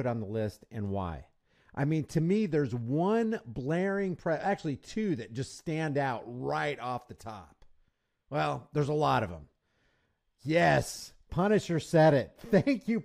on the list and why. I mean, to me, there's one blaring, pre- actually, two that just stand out right off the top. Well, there's a lot of them. Yes, Punisher said it. Thank you,